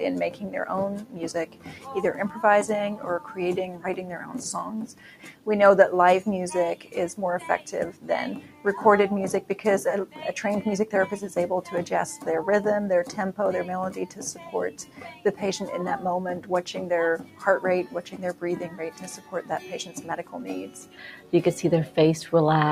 in making their own music, either improvising or creating, writing their own songs. We know that live music is more effective than recorded music because a, a trained music therapist is able to adjust their rhythm, their tempo, their melody to support the patient in that moment, watching their heart rate, watching their breathing rate to support that patient's medical needs kids. You could see their face relax,